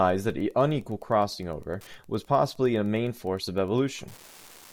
that unequal crossing-over was possibly a main force of evolution.